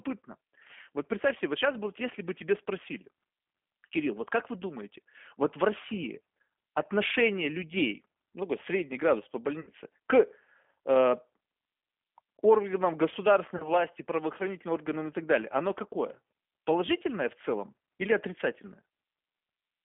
любопытно. Вот представь себе, вот сейчас бы, вот если бы тебе спросили, Кирилл, вот как вы думаете, вот в России отношение людей, ну такой средний градус по больнице, к э, органам государственной власти, правоохранительным органам и так далее, оно какое? Положительное в целом или отрицательное?